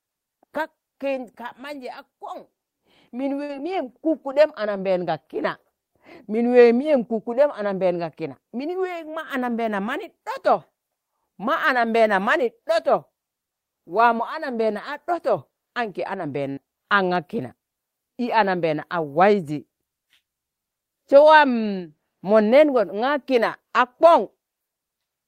ka kin ka manje a kon, min weeg miyem kukuɗem anambeen ga kina, min weeg miyem kukudem anambeen ga kina, mini wee ma anambeena mani ɗoto, ma anambeena mani ɗoto, wa mo anambeena a ɗoto anki anambeena anga kina, i anambeena a waizi, se waam mon neengon nga kina a kon,